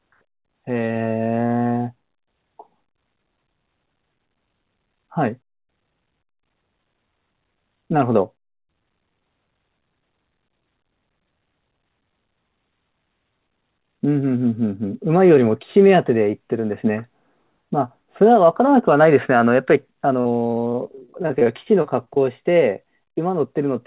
へえ。はい。なるほど。うん、うん、うん、うん。うんうまいよりも士目当てで行ってるんですね。まあ、それはわからなくはないですね。あの、やっぱり、あのーなんていうか、騎士の格好をして、馬乗ってるのって、